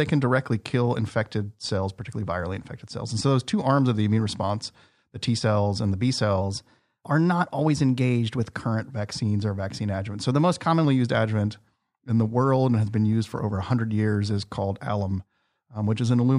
can directly kill infected cells, particularly virally infected cells. And so those two arms of the immune response, the T cells and the B cells, are not always engaged with current vaccines or vaccine adjuvants. So the most commonly used adjuvant in the world and has been used for over 100 years is called alum, um, which is an aluminum